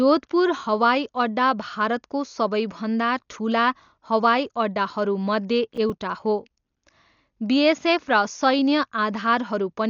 जोधपुर हवाइअड्डा भारतको सबैभन्दा ठुला हवाइअड्डाहरूमध्ये एउटा हो, बिएसएफ र सैन्य आधारहरू